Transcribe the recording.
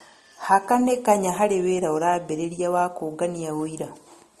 Haka nĩ kanya, harĩa wĩra ũrambĩrĩria wa kũũngania ũira.